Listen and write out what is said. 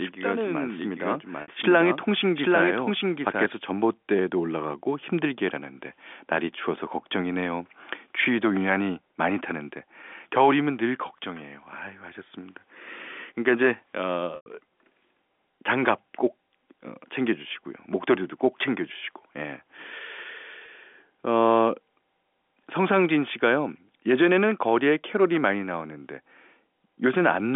춥다는 얘기가 좀 많습니다. 신랑이 통신기사예요. 밖에서 전봇대에도 올라가고 힘들게 일하는데 날이 추워서 걱정이네요. 추위도 유난히 많이 타는데 겨울이면 늘 걱정이에요. 아유 하셨습니다. 그러니까 이제 어, 장갑 꼭 어, 챙겨주시고요. 목도리도 꼭 챙겨주시고. 예. 어, 성상진 씨가요. 예전에는 거리에 캐롤이 많이 나오는데 요새는 안